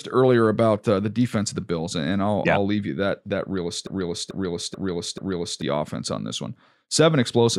earlier about uh, the defense of the Bills, and I'll, yeah. I'll leave you that that real estate the offense on this one. Seven explosive